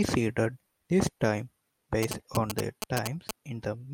re-seeded, this time based on their times in the match